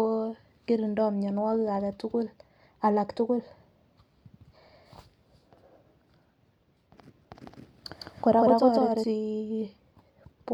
kirindoo mionwokik agetukul alak tukuk . Koraa kotoreti